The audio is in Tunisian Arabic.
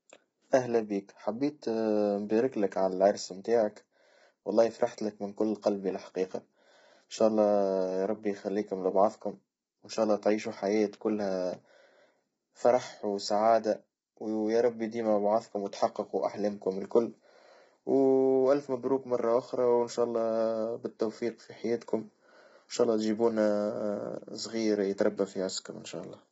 أهلا بيك، حبيت نبارك لك عالعرس نتاعك، والله فرحت لك من كل قلبي الحقيقة، إن شاالله يا ربي يخليكم لبعضكم، وإن شاالله تعيشوا حياة كلها فرح وسعادة ويا ربي يديم أوعاظكم وتحققوا أحلامكم الكل، والف مبروك مرة أخري وإن شالله بالتوفيق في حياتكم وإن شالله تجيبون صغير يتربى في عزكم إن شاء الله.